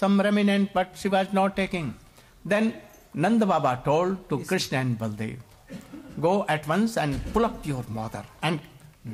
some remnant, but she was not taking. Then Nanda Baba told to Krishna and Baldev, go at once and pull up your mother and